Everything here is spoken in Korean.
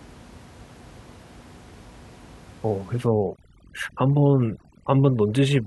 어, 해서 한번, 한번 넌지시